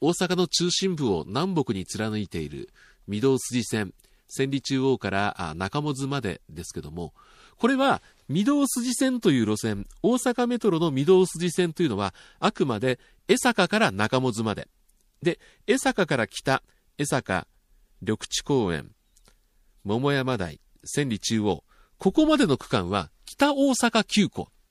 大阪の中心部を南北に貫いている御堂筋線千里中央から中本までですけどもこれは御堂筋線という路線大阪メトロの御堂筋線というのはあくまで江坂から中本までで江坂から北江坂緑地公園桃山台千里中央ここまでの区間は北大阪急行